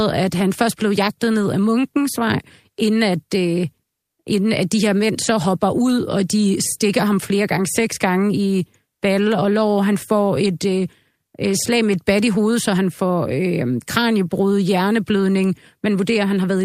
at han først blev jagtet ned af munkens vej, inden at, øh, inden at de her mænd så hopper ud, og de stikker ham flere gange, seks gange i ball og lår. Han får et... Øh, øh, slag med et bad i hovedet, så han får øh, kraniebrud, hjerneblødning. Man vurderer, at han har været i